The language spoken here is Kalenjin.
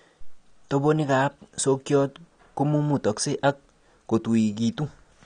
Tobonikab sokyot komumutokse ak kotuekitun